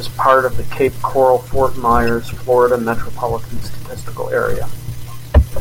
is part of the Cape Coral-Fort Myers, Florida Metropolitan Statistical Area.